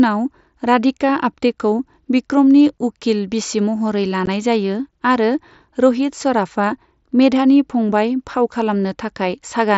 उनाव राधिका आप्टेखौ बिक्रमनि उखिल बिसि महरै लानाय जायो आरो रहित सराफआ भेधानि पुंबाय फाव खालामनो थाखाय सागान